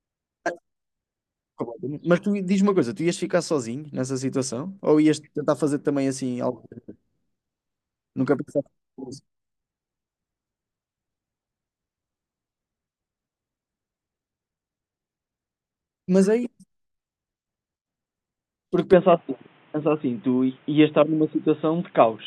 Mas tu diz uma coisa, tu ias ficar sozinho nessa situação? Ou ias tentar fazer também assim algo? Nunca pensaste nisso. Mas aí, porque pensa assim, pensa assim, tu i- ias estar numa situação de caos,